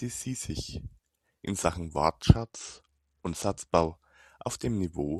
sie sich in Sachen Wortschatz und Satzbau auf dem Niveau